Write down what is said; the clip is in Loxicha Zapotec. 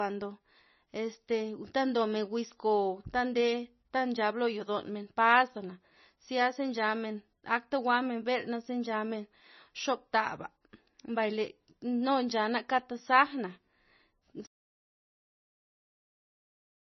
kuando este ta ndomen wiz kouta nde, ta nchab lo yodonmen paza'na, zyasa nchamen akta jwa'men mbel naze nchamen xoptaba', mbay le no- nu nchana kad tasaja'na